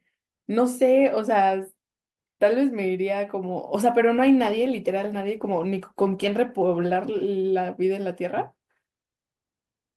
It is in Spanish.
no sé, o sea, tal vez me iría como, o sea, pero no hay nadie, literal, nadie como ni con quien repoblar la vida en la tierra.